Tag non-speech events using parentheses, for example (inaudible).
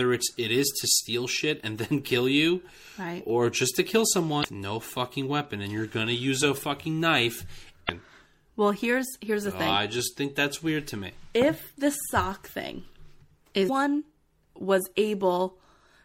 it's it is to steal shit and then (laughs) kill you right. or just to kill someone no fucking weapon and you're gonna use a fucking knife well here's here's the oh, thing i just think that's weird to me if the sock thing is someone was able